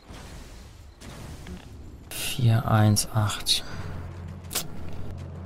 Vier, eins, acht.